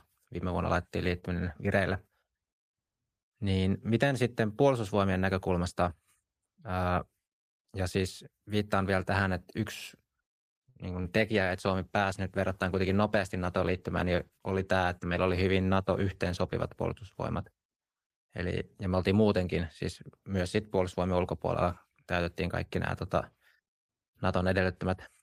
viime vuonna laittiin liittyminen vireille. Niin miten sitten puolustusvoimien näkökulmasta, ää, ja siis viittaan vielä tähän, että yksi niin kuin tekijä, että Suomi pääsi nyt verrattain kuitenkin nopeasti Nato liittymään, niin oli tämä, että meillä oli hyvin NATO-yhteen sopivat puolustusvoimat. Eli, ja me oltiin muutenkin, siis myös sit puolustusvoimien ulkopuolella täytettiin kaikki nämä tota, Naton edellyttämät